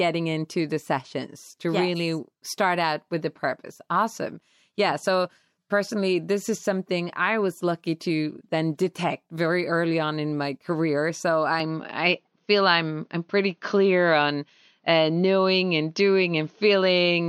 getting into the sessions to yes. really start out with the purpose. Awesome. Yeah. So personally, this is something I was lucky to then detect very early on in my career. So I'm I feel I'm I'm pretty clear on uh, knowing and doing and feeling,